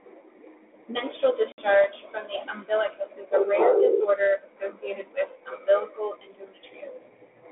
Menstrual discharge from the umbilicus is a rare disorder associated with umbilical endometriosis.